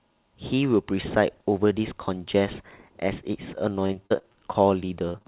he will preside over this congress as its anointed core leader